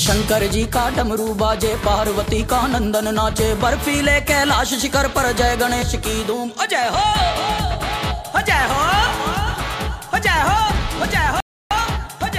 शंकर जी का डमरू बाजे पार्वती का नंदन नाचे बर्फीले कैलाश शिखर पर जय गणेश की धूम अजय हो अजय हो अजय हो, अजय हो।